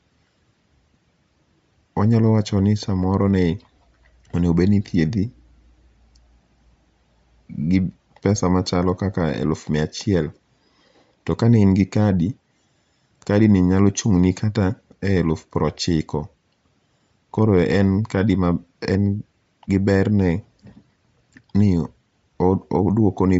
Wanyalo wacho ni samoro ne onego bed ni ithiedhi gi pesa machalo elufu miya achiel, kane in gi kadi, kadini nyalo chung'ni kata e elufu piero ochiko. Koro berne oduokoni